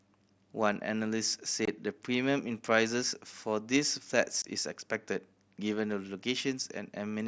one analyst said the premium in prices for these flats is expected given the locations and